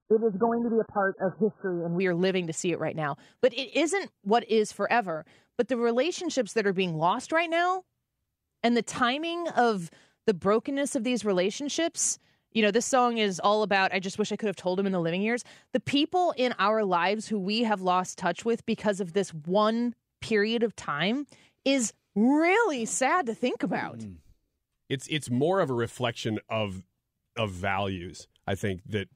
It is going to be a part of history, and we are living to see it right now. But it isn't what is forever. But the relationships that are being lost right now and the timing of the brokenness of these relationships, you know, this song is all about, I just wish I could have told him in the living years. The people in our lives who we have lost touch with because of this one period of time is really sad to think about. Mm. It's it's more of a reflection of of values. I think that